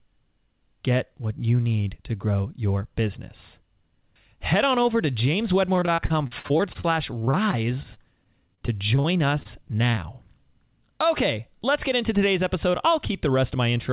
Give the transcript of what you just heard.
get what you need to grow your business. Head on over to jameswedmore.com forward slash rise to join us now. Okay, let's get into today's episode. I'll keep the rest of my intro